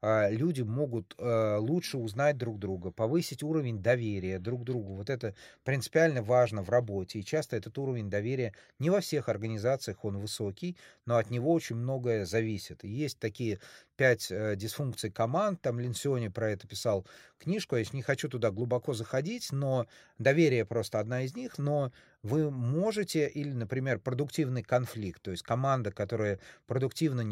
а, люди могут э, лучше узнать друг друга, повысить уровень доверия друг другу. Вот это принципиально важно в работе. И часто этот уровень доверия не во всех организациях он высокий, но от него очень многое зависит. есть такие пять э, дисфункций команд. Там Ленсиони про это писал книжку. Я не хочу туда глубоко заходить, но доверие просто одна из них. Но вы можете, или, например, продуктивный конфликт, то есть команда, которая продуктивно не